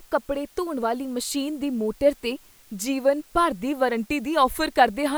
ਕੱਪੜੇ ਧੋਣ ਵਾਲੀ ਮਸ਼ੀਨ ਦੀ ਮੋਟਰ 'ਤੇ ਜੀਵਨ ਭਰ ਦੀ ਵਾਰੰਟੀ ਦੀ ਔਫ਼ਰ ਕਰਦੇ ਹਨ।